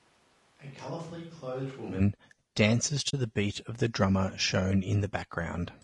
A colorfully clothed woman dances to the beat of the drummer shown in the background.